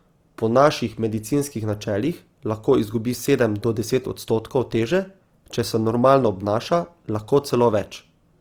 Po naših medicinskih načelih lahko izgubi sedem do deset odstotkov teže, če se normalno obnaša, lahko celo več.